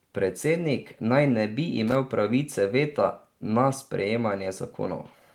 Predsednik naj ne bi imel pravice veta na sprejemanje zakonov.